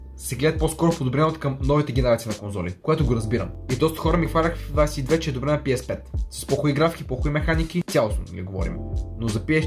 се гледат по-скоро подобрено от към новите генерации на конзоли, което го разбирам. И доста хора ми хваляха в 22, че е добре на PS5. С по-хубави графики, по-хубави механики, цялостно не нали, говорим. Но за PS4